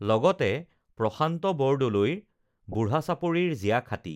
লগতে প্ৰশান্ত বৰদলৈৰ বুঢ়া চাপৰিৰ জিয়াখাঁতী